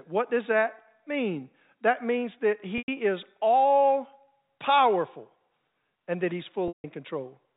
What does that mean? That means that he is all powerful and that he's fully in control.